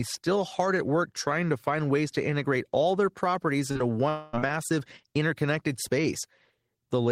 still hard at work trying to find ways to integrate all their properties into one massive interconnected space. The